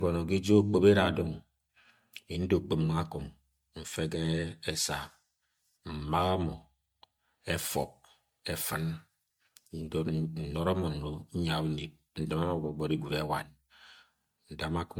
egọnọ ga eje ye okpup a ere ga dong mi-nda okpuk nwe akang nfe ga esa mbaga mọ efo̱b efɨ̃n ndono-noro mo no nyai unip ndɨ̃ma mo gbọgbori gwud ewan nda mo akung